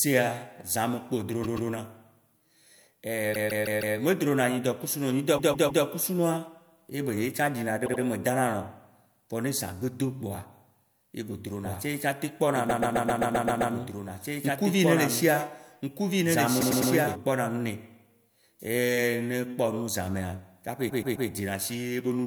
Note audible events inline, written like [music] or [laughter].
esea zã me kpo edrona, [hesitation] medrona ydɔkusu nu o. Ydɔkusunua ye be yetsã ɖi na ɖe eme danalɔ̃, vɔ ne zã gbe do kpoa ye kpo drona tse yetsã tem kpɔ na nu. Ŋkuvi yi nele esia, zãme ye be kpɔna nu ne, ye ne kpɔ nu zã mea, tsaƒe edzenasi ye be